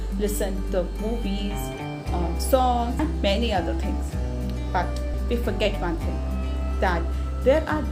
listen to movies, uh, songs, and many other things. But we forget one thing that there are